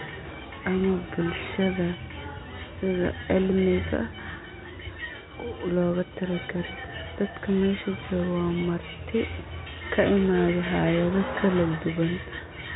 ama bulshada, sidaa cilmiga logutalagaye, dadka mesha jogoo wa marti, kaimade halada lakaduwan,